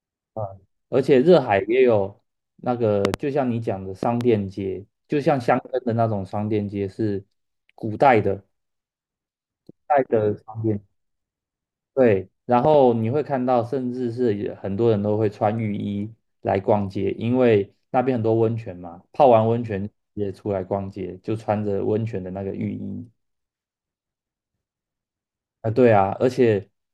嗯，而且热海也有那个，就像你讲的商店街，就像香根的那种商店街是古代的，代的商店，对。然后你会看到，甚至是也很多人都会穿浴衣来逛街，因为那边很多温泉嘛，泡完温泉也出来逛街，就穿着温泉的那个浴衣。啊，对啊，而且